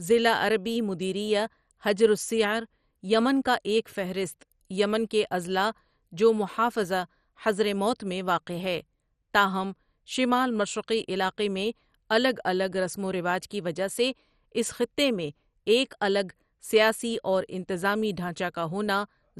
ضلع عربی مديرية حجر الصيعر یمن کا ایک فہرست یمن کے اضلاع جو محافظہ حضرموت میں واقع ہے تاہم، شمال مشرقی علاقے میں الگ الگ رسم و رواج کی وجہ سے، اس خطے میں ایک الگ سیاسی اور انتظامی ڈھانچہ کا ہونا